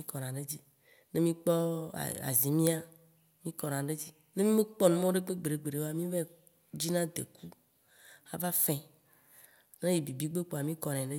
ne mì kpɔ azimia, mì kɔ na ɖe dzi. Ne mì me kpɔ numɔwo be ɖekpe gbeɖe gbeɖe oa, mì va yi dzina deku ava fɛ̃, ne yi bibigbe kpoa mì kɔnɛ ɖe